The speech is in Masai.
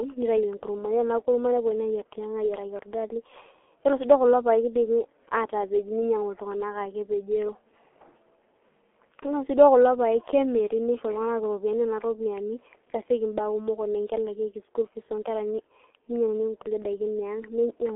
ore ina kurma nepuonini ayier tiang' ayieri orgali. Ore sii kulo paek nidim atapej iltung'ana ake epejoro. Iyiolo sii kulo paek keniri nisho iltung'ana iropiani ore nena ropiani nitaasieki ibaa kumok anaa kelakieki school fees oo nkera ninyanguni kukie daikin ee ang'